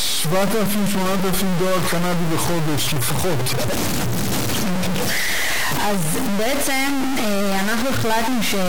דולר קנדי בחודש, לפחות. אוקיי. Okay. אז בעצם אה, אנחנו החלטנו